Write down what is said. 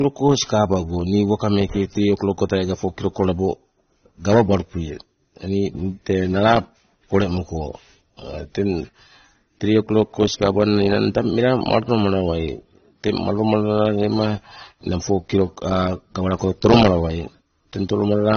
o'clock go sikabago ni lepo three o'clock goi tai aga four kilok ko labo peekala gawabalupe ni tee nala polemoko. Teng three o'clock ko sikabanda ni tang mela malolo malawai, teng malolo malala lema ninang four kilok gawalako tolomalawai. Teng tolomalala